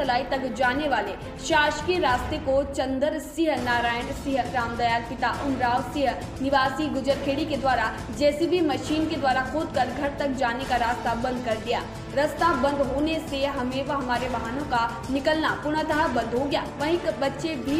तलाई तक जाने वाले शासकीय रास्ते को चंदर सिंह नारायण सिंह रामदयाल पिता उमराव सिंह निवासी गुजर खेड़ी के द्वारा जेसीबी मशीन के द्वारा खोद कर घर तक जाने का रास्ता बंद कर दिया रास्ता बंद होने से हमें व हमारे वाहनों का निकलना पूर्णतः बंद हो गया वहीं बच्चे भी